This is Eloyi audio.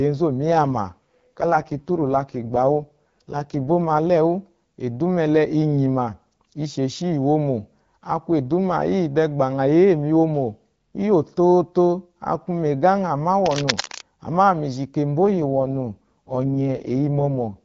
eyinzu mu iyama kala ki turu la kigbawu lakimbo malewu eduna ele inyima ishe ishi iyi womo, akwu eduna iyi de gba ngɔ yeye miwomo iyi ototo akume ega ngɔ ma wɔnu, inji kembo iyi wuna onye eyi mɔmɔ